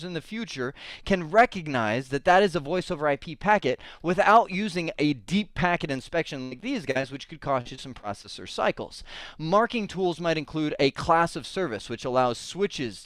in the future can recognize that that is a voice over IP packet without using a deep packet inspection like these guys, which could cost you some processor cycles. Marking tools might include a class of service, which allows switches